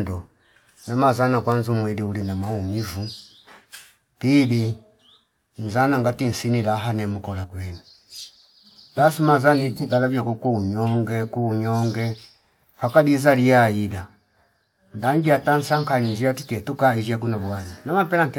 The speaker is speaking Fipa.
zima sana kwanzu mwili uli na maumivu pili nzana ngati insi raha nem kora kwene gafu maza ndincgi ndala viokuku kunywa nge kunyonge aga gizalia ila ndangi atansanga aninjiatu ketu kalizshio kunogwana napela